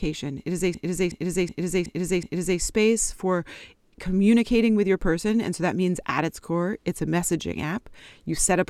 communication. It is a space for communicating with your person. And so that means at its core, it's a messaging app. You set up